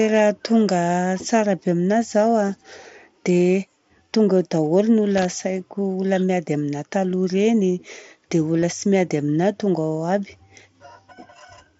tonga tsara be aminaha izao an, tonga daholo ny olona asaiko, olona miady aminaha taloha ireny, dia olona tsy miady aminaha tonga ao aby.